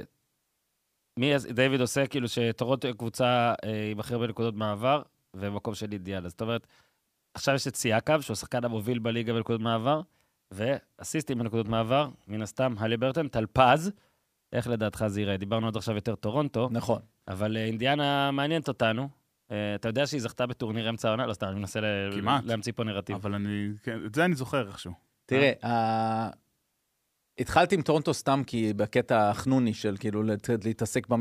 מי דיוויד עושה, כאילו, שטורות קבוצה אה, עם הכי הרבה נקודות מעבר, ומקום של דיאלה. זאת אומרת, עכשיו יש את סייקב, שהוא השחקן המוביל בליגה בנקודות מעבר, ואסיסטים בנקודות מעבר, מן הסתם, הלי ברטן, טלפז. איך לדעתך זה ייראה? דיברנו עד עכשיו יותר טורונטו. נכון. אבל אה, אינדיאנה מעניינת אותנו. אה, אתה יודע שהיא זכתה בטורניר אמצע העונה? לא סתם, אני מנסה להמציא פה נרטיב. אבל אני, כן, את זה אני זוכר איכשהו. תראה, אה? אה, התחלתי עם טורונטו סתם כי בקטע החנוני של כאילו להתעסק